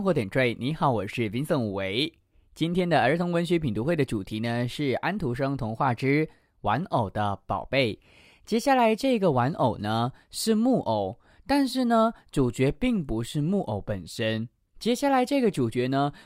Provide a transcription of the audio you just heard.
活点缀。你好，我是 Vincent 吴为。今天的儿童文学品读会的主题呢是安徒生童话之《玩偶的宝贝》。接下来这个玩偶呢是木偶，但是呢主角并不是木偶本身。接下来这个主角呢，